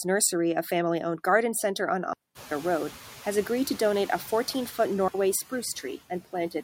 Nursery, a family owned garden center on Onondaga Road, has agreed to donate a 14 foot Norway spruce tree and planted